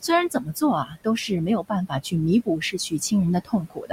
虽然怎么做啊，都是没有办法去弥补逝去亲人的痛苦的。